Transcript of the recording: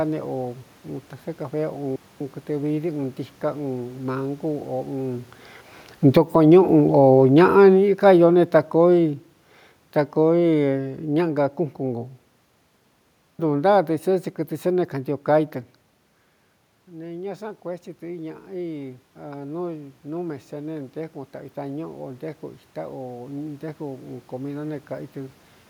ne o kauꞌé uun un kɨtɨ vii di un ntiká un mangú o un ntoko ñúꞌu ō ñaꞌa káió ne takoo i takoo i ñáꞌa nga kúnkun nkō éduū ntáa dɨ tsī ó tsi kɨtɨ sá ne kaantiocaí tɨ ne ña xáꞌan kuetsɨ tɨ i ñāꞌa inú mese ne ntékun taꞌvi tañúꞌu o ntéku itá o ntékun un komido ne kaꞌ i tɨ.